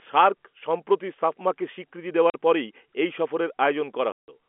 SAARC সম্প্রতি সাফমাকে স্বীকৃতি দেওয়ার পরেই, এই সফরের আয়োজন করা